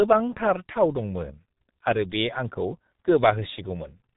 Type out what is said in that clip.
गोबांथार थाव दंमोन आरो बे आंखौ गोबाहोसिगौमोन!